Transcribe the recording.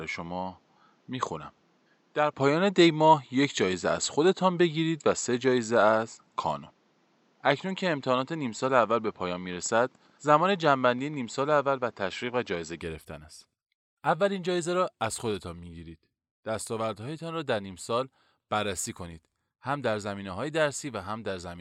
شما میخونم در پایان دی ماه یک جایزه از خودتان بگیرید و سه جایزه از کانون اکنون که امتحانات نیم سال اول به پایان میرسد زمان جنبندی نیم سال اول و تشویق و جایزه گرفتن است اولین جایزه را از خودتان میگیرید. دستاوردهایتان را در نیم سال بررسی کنید. هم در زمینه های درسی و هم در زمینه